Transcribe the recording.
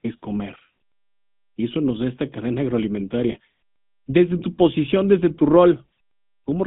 es comer. Y eso nos da esta cadena agroalimentaria. Desde tu posición, desde tu rol, ¿cómo